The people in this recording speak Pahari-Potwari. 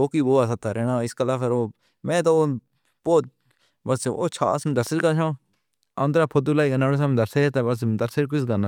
نا. اس کا تعلق میں تو وہ سب کچھ اندرا پھدوا لائے گانے درسے ہیں تا بس ہمیں درس کرکے اسے گانا